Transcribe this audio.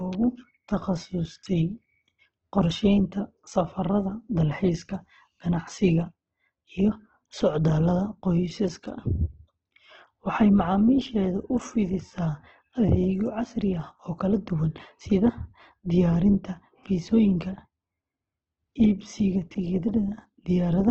ugu takhasustay qorsheynta safarrada dalxiiska, ganacsiga, iyo socdaallada qoysaska, waxay macaamiisheeda u fidisaa adeegyo casri ah oo kala duwan sida diyaarinta fiisooyinka, iibsiga tigidhada diyaaradaha,